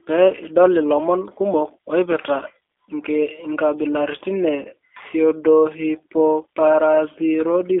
pee idol ilomon kumok ooipoirta inkabilaritin e pseudohypoparathyroidism.